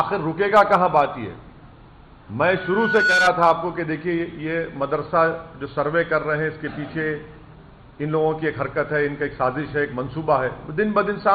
आखिर रुकेगा कहां बात ये मैं शुरू से कह रहा था आपको कि देखिए ये मदरसा जो सर्वे कर रहे हैं इसके पीछे इन लोगों की एक हरकत है इनका एक साजिश है एक मंसूबा है वो दिन ब दिन